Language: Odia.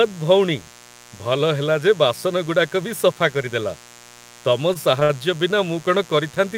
ଭଉଣୀ, ଭଲ ହେଲା ଯେ ବାସନଗୁଡ଼ାକ ବି ସଫା କରିଦେଲ । ତମ ସାହାଯ୍ୟ ବିନା ମୁଁ କ'ଣ କରିଥା'ନ୍ତି